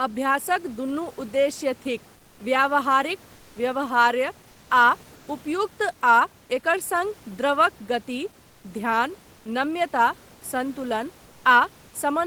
अभ्यासक दुनू उद्देश्य थिक व्यावहारिक, व्यवहार्य आ उपयुक्त आ एकर सङ्ग द्रवक गति, ध्यान, नम्यता, सन्तुलन आ